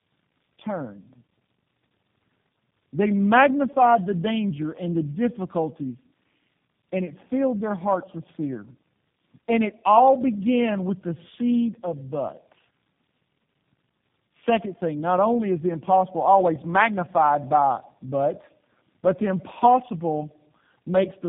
turned. They magnified the danger and the difficulties, and it filled their hearts with fear. And it all began with the seed of but. Second thing, not only is the impossible always magnified by but, but the impossible makes the